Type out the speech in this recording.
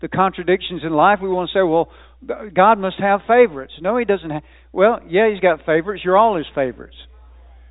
the contradictions in life. We want to say, well, God must have favorites. No, he doesn't have. Well, yeah, he's got favorites. You're all his favorites.